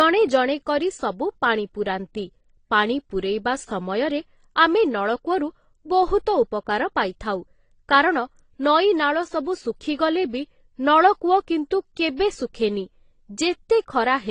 ଜଣେ ଜଣେ କରି ସବୁ ପାଣି ପୂରାନ୍ତି ପାଣି ପୂରେଇବା ସମୟରେ ଆମେ ନଳକୂଅରୁ ବହୁତ ଉପକାର ପାଇଥାଉ, କାରଣ ନଈନାଳ ସବୁ ଶୁଖିଗଲେ ବି ନଳକୂଅ କିନ୍ତୁ କେବେ ଶୁଖେନି, ଯେତେ ଖରା